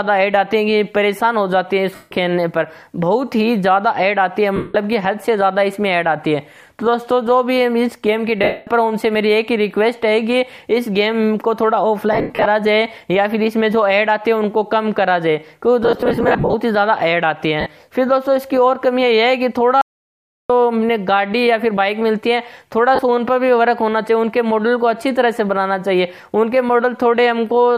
ज़्यादा ऐड आते हैं कि परेशान हो जाते हैं इसको खेलने पर बहुत ही ज़्यादा ऐड आती है मतलब कि हद से ज़्यादा इसमें ऐड आती है तो दोस्तों जो भी इस गेम के डेवलपर उनसे मेरी एक ही रिक्वेस्ट है कि इस गेम को थोड़ा ऑफलाइन करा जाए या फिर इसमें जो ऐड आते हैं उनको कम करा जाए क्योंकि दोस्तों इसमें बहुत ही ज़्यादा ऐड आती हैं फिर दोस्तों इसकी और कमियाँ यह है कि थोड़ा जो हमने गाड़ी या फिर बाइक मिलती है थोड़ा सा उन पर भी वर्क होना चाहिए उनके मॉडल को अच्छी तरह से बनाना चाहिए उनके मॉडल थोड़े हमको